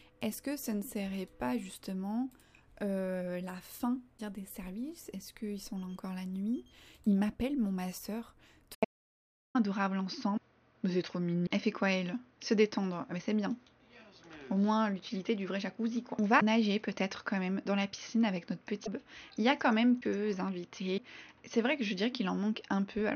Est-ce que ça ne serait pas justement euh, la fin dire des services, est-ce qu'ils sont là encore la nuit Il m'appelle, mon masseur. Toi adorables ensemble. Mais c'est trop mignon. Elle fait quoi elle Se détendre. Ah, mais c'est bien. Au moins l'utilité du vrai jacuzzi quoi. On va nager peut-être quand même dans la piscine avec notre petit Bob. Il y a quand même quelques invités. C'est vrai que je dirais qu'il en manque un peu.